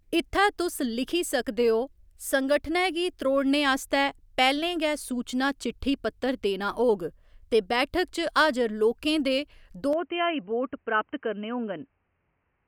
इ'त्थै तुस लिखी सकदे ओ, संगठनै गी त्रौड़ने आस्तै पैह्‌लें गै सूचना चिट्ठी पत्तर देना होग ते बैठक च हाजर लोकें दे दो तिहाई वोट प्राप्त करने होङन।